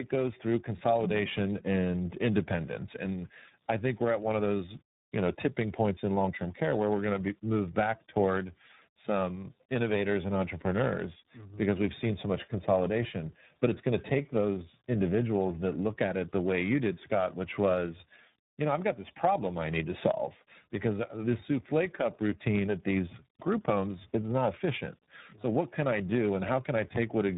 It goes through consolidation and independence. And I think we're at one of those, you know, tipping points in long-term care where we're going to move back toward some innovators and entrepreneurs mm-hmm. because we've seen so much consolidation. But it's going to take those individuals that look at it the way you did, Scott, which was you know, I've got this problem I need to solve because uh, this souffle cup routine at these group homes is not efficient. So, what can I do and how can I take what